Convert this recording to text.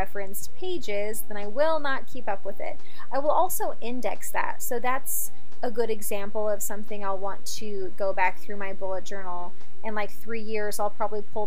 referenced pages, then I will not keep up with it. I will also index that. So that's a good example of something I'll want to go back through my bullet journal. In like three years, I'll probably pull